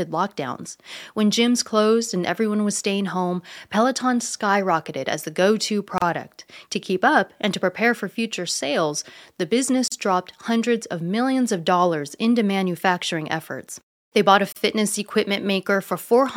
lockdowns. When gyms closed and everyone was staying home, Peloton skyrocketed as the go to product. To keep up and to prepare for future sales, the business dropped hundreds of millions of dollars into manufacturing efforts. They bought a fitness equipment maker for